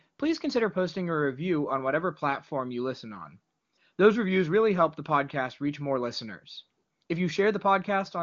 please consider posting a review on whatever platform you listen on. Those reviews really help the podcast reach more listeners. If you share the podcast on